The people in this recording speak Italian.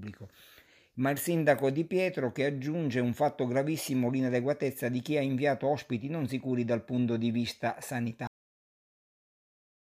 pubblico. Ma il sindaco Di Pietro che aggiunge un fatto gravissimo l'inadeguatezza di chi ha inviato ospiti non sicuri dal punto di vista sanitario.